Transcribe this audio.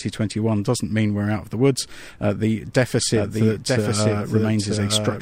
2021 doesn't mean we're out of the woods. Uh, the deficit that uh, remains is a structural one that will eat